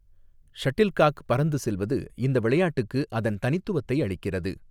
Shuttlecock பறந்து செல்வது இந்த விளையாட்டுக்கு அதன் தனித்துவத்தை அளிக்கிறது.